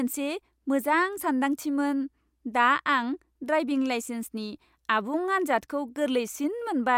मोनसे मोजां सानदांथिमोन! दा आं ड्राइभिं लाइसेन्सनि आबुं आन्जादखौ गोरलैसिन मोनबाय।